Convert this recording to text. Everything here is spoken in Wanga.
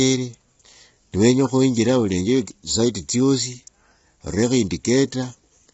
niwenya khwinjira olenjere tsi side tsyosi, orekho indicator,